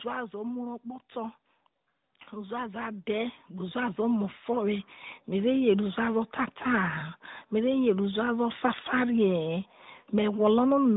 uzazo omorokpoto uzazo adhe uzazo omofewe me re yere uzazo tatahaha mere yere uzazo fafahiehe̱ oye